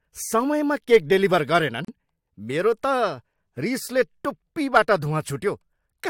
समयमा cake deliver गरेनन्, मेरो त रिसले टुप्पीबाट धुवाँ छुट्यो।